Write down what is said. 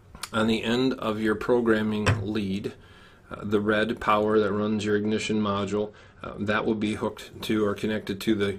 on the end of your programming lead, uh, the red power that runs your ignition module, uh, that will be hooked to or connected to the